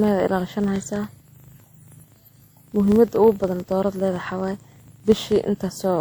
ilmeeda ilaa konton aysan. Muhimadu u badan doorad leedahawey bishii inta soo